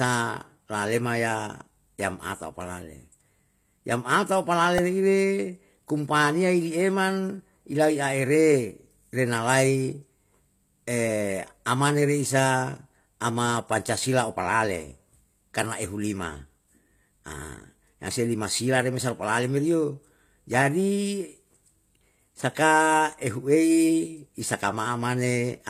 Sa lale maya yam atau palale, yam atau palale reire kumpa'aniya erieman ilai a ere, renalai amane reisa ama pancasila opalale, karna ehulima nase lima sila re mesa opalale me riyo jadi saka ehuie ni saka ma'a mane